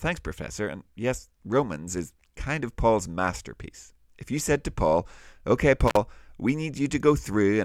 thanks, Professor. And yes, Romans is kind of Paul's masterpiece. If you said to Paul, Okay, Paul, we need you to go through and